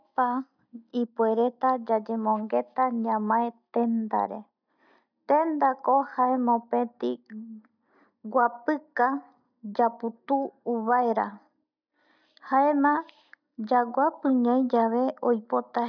Mbaepa yande puereta ñamae yayemongueta tendare tenda ko jae mopeti guapika yaputu vaera jaema yaguapi ñai yave oipota